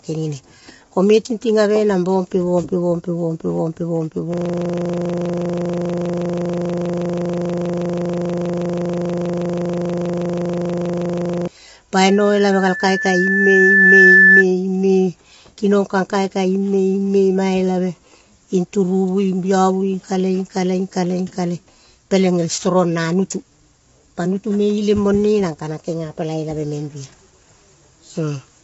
kenene, ko me tingting ave nang bompe, bompe, bompe, bompe, bompe, bompe, pai noelave gal kaikai imme imme, imme imme, kinong kang kaikai imme, imme imme mai elave ing turuvu ing biovu ing kale ing kale, ing kale, ing kale peleng el storong na nutu. Pa nutu me ileng mone nang ka genga pela elave be bea.